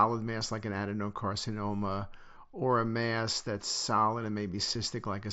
mass like an adenocarcinoma or a mass that's solid and maybe cystic like a